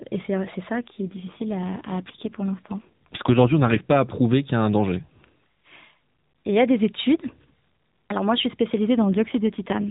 c'est ça qui est difficile à, appliquer pour l'instant. Puisqu'aujourd'hui, on n'arrive pas à prouver qu'il y a un danger. il y a des études. Alors moi, je suis spécialisée dans le dioxyde de titane,